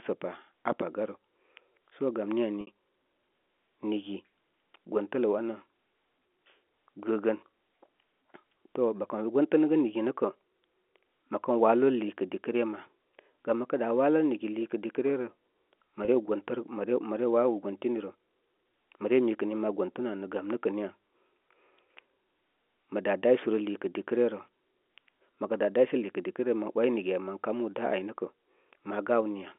pa, aa paga rə. So gam ni ani, mgi gontələ wanə gəgən. to bako mən be gontənəgə nigi nə kə. Mə kən waluru liikə dikə ryə. ma gam mə kə dá walə nigi lei kə dikəryə rə. Mə re gontərə, mə rew wawogə gontini rə. Mə re mikə nii ma gontunu ani nə. Gam nəkə nuja, mə dá daw suru liikə dikə ryə rə. Məkə dá daysə liikə dikəryə rə, mən ‘way nigi mən kamú dá aynə kə, ma gáw niya.